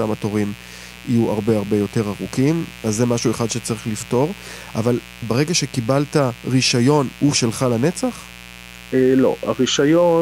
התורים יהיו הרבה הרבה יותר ארוכים. אז זה משהו אחד שצריך לפתור. אבל ברגע שקיבלת רישיון, הוא שלך לנצח? אה, לא, הרישיון